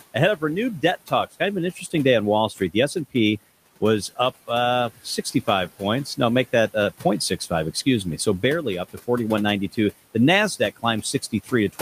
ahead of renewed debt talks. Kind of an interesting day on Wall Street. The S&P was up uh, 65 points. No, make that uh, 0.65, excuse me. So barely up to 4192. The Nasdaq climbed 63 to